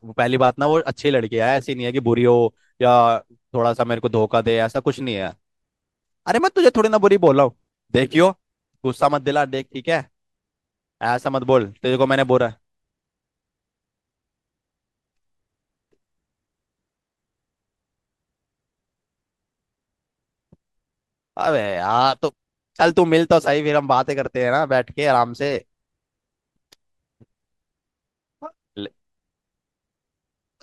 वो पहली बात ना वो अच्छी लड़की है ऐसी नहीं है कि बुरी हो या थोड़ा सा मेरे को धोखा दे ऐसा कुछ नहीं है अरे मैं तुझे थोड़ी ना बुरी बोल रहा हूँ देखियो गुस्सा मत दिला देख ठीक है ऐसा मत बोल तेरे को मैंने बोला है। अबे यार तो चल तू मिल तो सही फिर हम बातें करते हैं ना बैठ के आराम से ल-